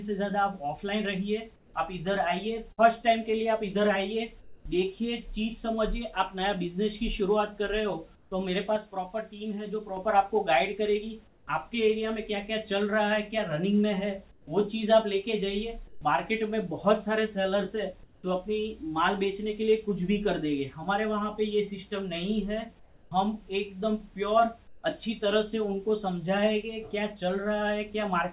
से ज्यादा आप ऑफलाइन रहिए आप इधर आइए फर्स्ट टाइम के लिए आप इधर आइए देखिए चीज समझिए आप नया बिजनेस की शुरुआत कर रहे हो तो मेरे पास प्रॉपर टीम है जो प्रॉपर आपको गाइड करेगी आपके एरिया में क्या क्या चल रहा है क्या रनिंग में है वो चीज आप लेके जाइए मार्केट में बहुत सारे सेलर्स है जो अपनी माल बेचने के लिए कुछ भी कर देंगे हमारे वहां पे ये सिस्टम नहीं है हम एकदम प्योर अच्छी तरह से उनको समझाएंगे क्या चल रहा है क्या